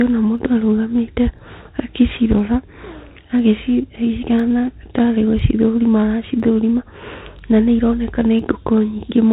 ndĩrona mũndũ arũgamĩte agĩcirora, agĩcithigana ahana tarĩ gũcithũrima aracithũrima. Na nĩironeka nĩ ngũkũ nyingĩ